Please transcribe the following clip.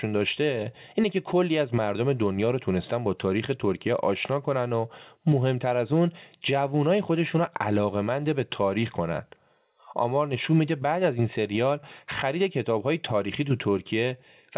داشته اینه که کلی از مردم دنیا رو تونستن با تاریخ ترکیه آشنا کنن و مهمتر از اون جوونای خودشون رو علاقمند به تاریخ کنن آمار نشون میده بعد از این سریال خرید کتابهای تاریخی تو ترکیه